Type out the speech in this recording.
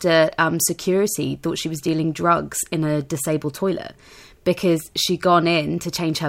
after um, security thought she was dealing drugs in a disabled toilet because she'd gone in to change her